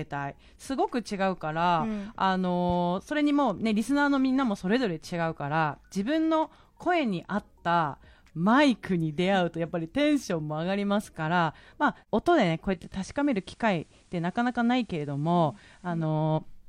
態すごく違うから、うん、あのそれにもねリスナーのみんなもそれぞれ違うから自分の声に合ったマイクに出会うとやっぱりテンションも上がりますから、まあ、音でねこうやって確かめる機会ってなかなかないけれども、あの